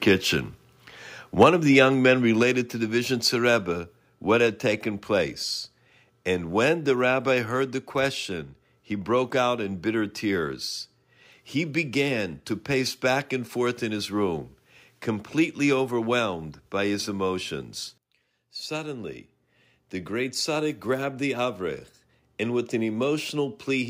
kitchen. One of the young men related to the Vishnitz Rebbe what had taken place. And when the rabbi heard the question, he broke out in bitter tears. He began to pace back and forth in his room, completely overwhelmed by his emotions. Suddenly, the great tzaddik grabbed the avrich, and with an emotional plea